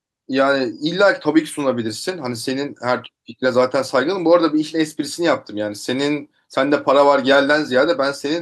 yani illa ki tabii ki sunabilirsin. Hani senin her türlü fikrine zaten saygılım. Bu arada bir işin esprisini yaptım. Yani senin sende para var gelden ziyade ben senin